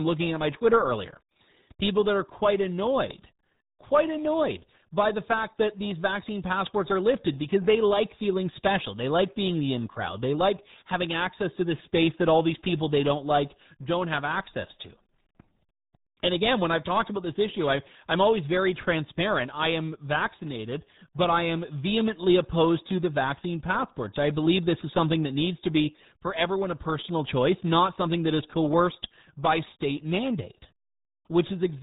looking at my Twitter earlier, people that are quite annoyed, quite annoyed by the fact that these vaccine passports are lifted because they like feeling special. They like being the in crowd. They like having access to the space that all these people they don't like don't have access to. And again, when I've talked about this issue, I, am always very transparent. I am vaccinated, but I am vehemently opposed to the vaccine passports. I believe this is something that needs to be for everyone a personal choice, not something that is coerced by state mandate, which is